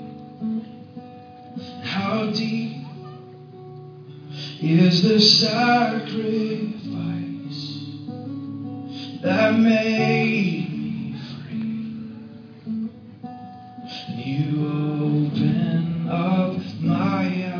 How deep is the sacrifice that made me free? And you